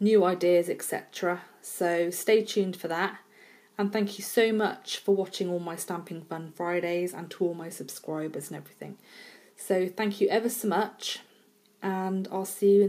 new ideas, etc so stay tuned for that. And thank you so much for watching all my Stamping Fun Fridays and to all my subscribers and everything. So thank you ever so much, and I'll see you in